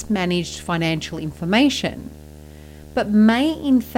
mismanaged financial information, but may in